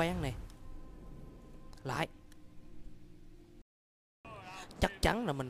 quen nè lại chắc chắn là mình